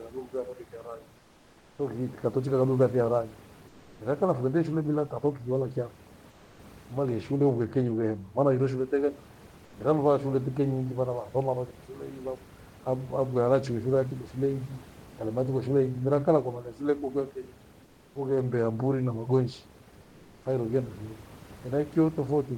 na ruvea harike rano. Toki tukatochika kadu kathiaraanyi. Mira hachio na fughede shule bila hata soksi wala kyaru. Umalie shule uwe kenyi uhema, maana hindo shule teghenda mera luvaha shule tikenyingi vana vasoma vaghenda hii ilo. Ham- hamgwia rachi ye shule hati yeshule ingi. Kalimati washule ingi mera kana kwamalia shule kwekwe ughembea mburi na maghonji hairo ughenda shule. Henaicho tofauti